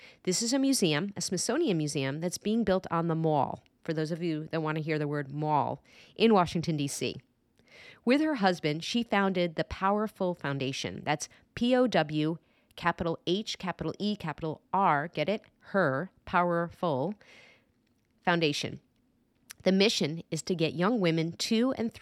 This is a museum, a Smithsonian museum, that's being built on the Mall, for those of you that want to hear the word mall, in Washington, D.C. With her husband, she founded the PowHERful Foundation. That's P O W capital H, capital E, capital R, get it? Her PowHERful Foundation. The mission is to get young women to and